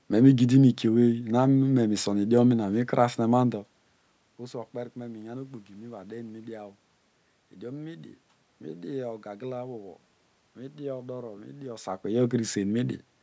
memigidimikieowey miname mison idiom mikrase krese osokperikum minyan okpoki nu mivade inumnu midia idiomidi midogagilawowo, midioodoro midi osaku uyokre esen nu midi